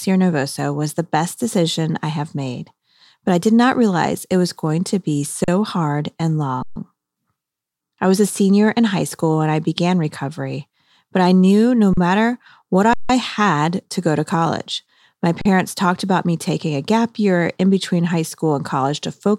nervosa was the best decision I have made, but I did not realize it was going to be so hard and long. I was a senior in high school when I began recovery, but I knew no matter what I had to go to college. My parents talked about me taking a gap year in between high school and college to focus